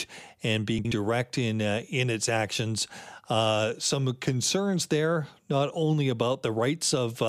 and being direct in, uh, in its actions. Uh, some concerns there, not only about the rights of